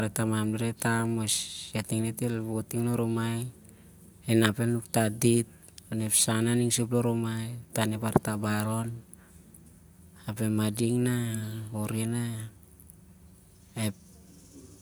e tamam dirau e- tam, nah- ep tarai dit el wo't tin lon rumai ap el nuktat dit, ep tan- ep artabar on ap e mading nah ol reh kanak inap ep